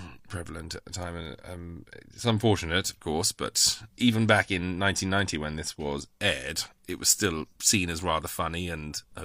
prevalent at the time. And um, it's unfortunate, of course, but even back in 1990 when this was aired, it was still seen as rather funny and